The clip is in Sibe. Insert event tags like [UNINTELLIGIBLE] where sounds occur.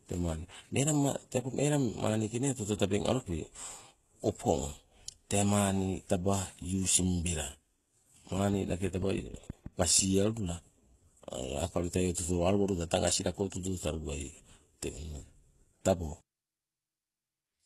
[UNINTELLIGIBLE] tee melang maani taba using bela, maani lake taba pasielula laka ule tei [UNINTELLIGIBLE] aluwaloda tang asilako tudo taluai. Tegonai tabo.